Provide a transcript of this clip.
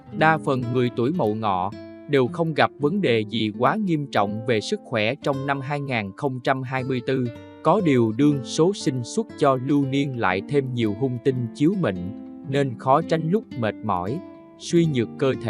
đa phần người tuổi Mậu Ngọ đều không gặp vấn đề gì quá nghiêm trọng về sức khỏe trong năm 2024. Có điều đương số sinh xuất cho lưu niên lại thêm nhiều hung tinh chiếu mệnh, nên khó tránh lúc mệt mỏi, suy nhược cơ